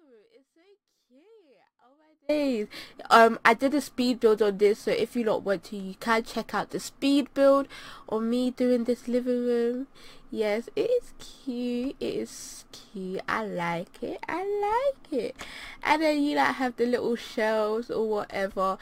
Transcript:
days um i did a speed build on this so if you not want to you can check out the speed build on me doing this living room yes it is cute it is cute i like it i like it and then you like have the little shells or whatever